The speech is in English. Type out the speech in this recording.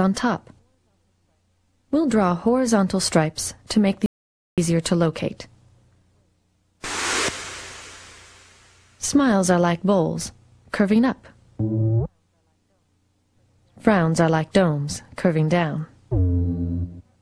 on top. We'll draw horizontal stripes to make these easier to locate. Smiles are like bowls, curving up. Frowns are like domes, curving down.